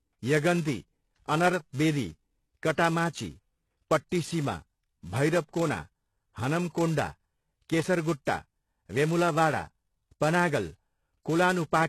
Yaganti, Antarvedi, Katamanchi, Pattiseema, Bhairavakona, Hanamkonda, Keesaragutta, Vemulawada, Panagal,